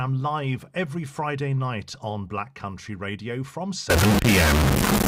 live every Friday night on Black Country Radio from 7 pm.